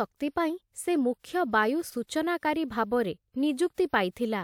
ଶକ୍ତି ପାଇଁ, ସେ ମୁଖ୍ୟ ବାୟୁ ସୂଚନାକାରୀ ଭାବରେ, ନିଯୁକ୍ତି ପାଇଥିଲା ।